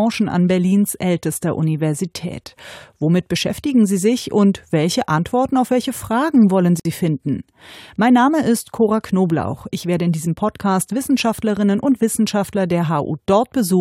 forschen an Berlins ältester Universität. Womit beschäftigen sie sich und welche Antworten auf welche Fragen wollen sie finden? Mein Name ist Cora Knoblauch. Ich werde in diesem Podcast Wissenschaftlerinnen und Wissenschaftler der HU dort besuchen,